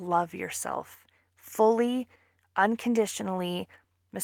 love yourself fully, unconditionally,